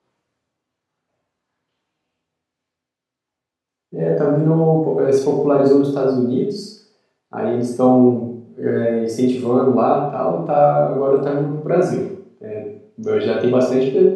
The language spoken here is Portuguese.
É, tá vindo, po- eh, se popularizou nos Estados Unidos. Aí eles estão incentivando lá, tal. E tá, agora tá vindo pro Brasil. É, eu já tem bastante pe-